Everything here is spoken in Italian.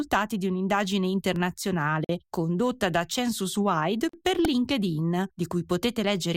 risultati di un'indagine internazionale condotta da Census Wide per LinkedIn, di cui potete leggere